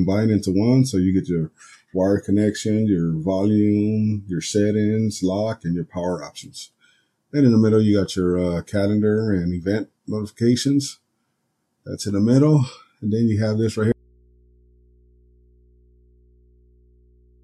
combined into one. So you get your wire connection, your volume, your settings, lock, and your power options. And in the middle, you got your uh, calendar and event notifications. That's in the middle. And then you have this right here,